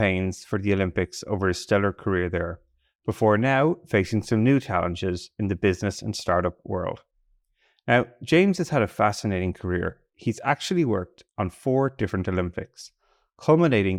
campaigns for the Olympics over his stellar career there, before now facing some new challenges in the business and startup world. Now, James has had a fascinating career. He's actually worked on four different Olympics, culminating